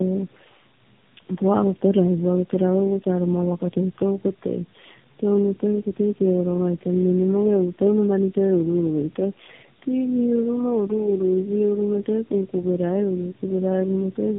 puagotorai, puagotoragu egu taa logomma waka toutou kotei. Tou toi kotei tego logomma itamino nomogeogo tou mani toi uru-urui toi pipiurumo uru-urui piurumo toi kunkuperaiurui. Kuperaiurumo toi